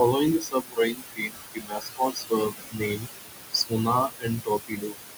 Following the submarine theme, the mascots were named "Sonar" and "Torpedo".